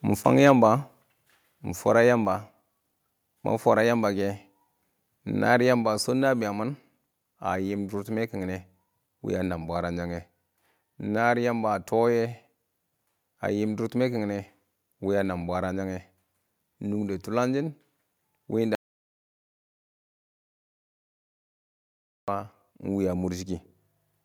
mɪ fang Yamba, mɪ fwaran Yamba. Ma fwara Yamba kɛ, ɪng naar yamba a chɔb nabɪyang mɪn a yɪɪm dʊrtɪmɛ kɪngnɛ wɪ a nam bwarang shangɛ, ɪng naar Yamba a tɔ yɛ a dʊrtɪme kɪngnɛ wɪ a naam bwarangshangɛ, nungdə tʊlangshɪn wɪ da ɪng wɪ a mʊr shɪ kɪ.